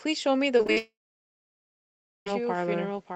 Please Show Me The Way Funeral Parlour